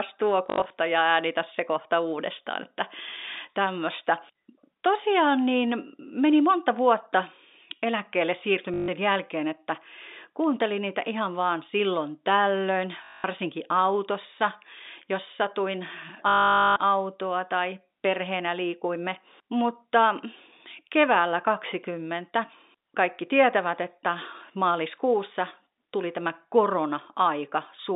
tuo kohta ja äänitä se kohta uudestaan, että tämmöistä. Tosiaan niin meni monta vuotta eläkkeelle siirtymisen jälkeen, että kuuntelin niitä ihan vaan silloin tällöin, varsinkin autossa, jos satuin autoa tai perheenä liikuimme. Mutta keväällä 20 kaikki tietävät, että maaliskuussa tuli tämä korona-aika